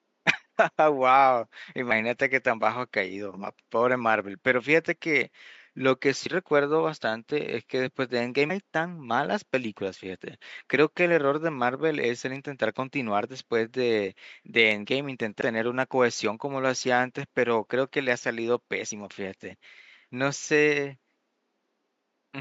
Ah, wow. Imagínate que tan bajo ha caído, ma- pobre Marvel. Pero fíjate que lo que sí recuerdo bastante es que después de Endgame, hay tan malas películas, fíjate. Creo que el error de Marvel es el intentar continuar después de, de Endgame, intentar tener una cohesión como lo hacía antes, pero creo que le ha salido pésimo, fíjate. No sé.